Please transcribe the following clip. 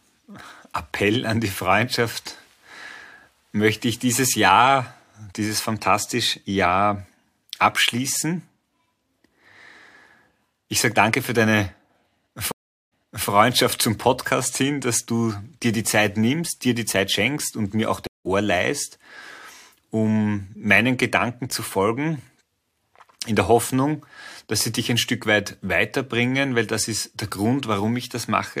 Appell an die Freundschaft möchte ich dieses Jahr, dieses fantastische Jahr abschließen. Ich sage danke für deine Freundschaft zum Podcast hin, dass du dir die Zeit nimmst, dir die Zeit schenkst und mir auch dein Ohr leist, um meinen Gedanken zu folgen, in der Hoffnung, dass sie dich ein Stück weit weiterbringen, weil das ist der Grund, warum ich das mache.